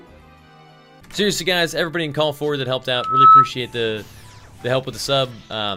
Seriously, guys, everybody in Call 4 that helped out, really appreciate the the help with the sub. Um,